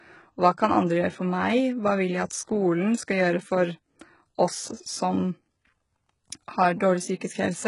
Hva kan andre gjøre for meg, hva vil jeg at skolen skal gjøre for oss s som har dårlig psykisk helse.